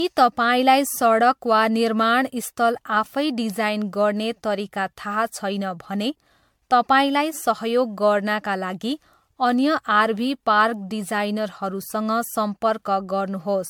तपाईँलाई सडक वा निर्माणस्थल आफै डिजाइन गर्ने तरिका थाहा छैन भने तपाईँलाई सहयोग गर्नाका लागि अन्य आरभी पार्क डिजाइनरहरूसँग सम्पर्क गर्नुहोस्।